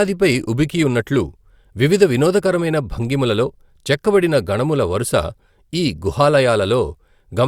పునాదిపై ఉబికియున్నట్లు వివిధ వినోదకరమైన భంగిమలలో చెక్కబడిన గణముల వరుస ఈ గుహాలయాలలో